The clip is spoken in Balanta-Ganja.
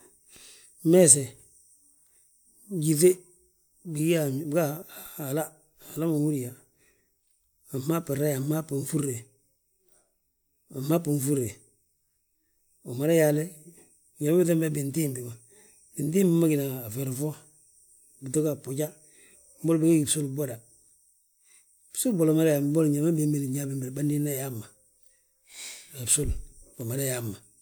mmeese, gyíŧe, biga hala, hala ma húrin yaa, a fma binrayi, a fma binfúrre, a fma binfúrre. Wi mada yaale, njali mo ubiiŧa be bintimbi ma, bintimbi ma gina a feri fo. Bito ga fboja, mbolo bitoo ga a bsulu bwoda, bsolu bola mada yaa njali ma bembele nyaa bembele bândina yaa hamma, han bsuli bamada yaa hamma.